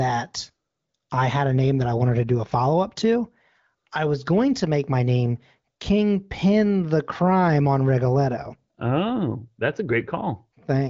that I had a name that I wanted to do a follow up to, I was going to make my name Kingpin the Crime on Rigoletto. Oh, that's a great call. Thanks.